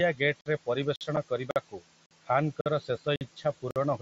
ଗେଟ୍‌ରେ ପରିବେଷଣ କରିବାକୁ ଖାନ୍‌ଙ୍କର ଶେଷ ଇଚ୍ଛା ପୂରଣ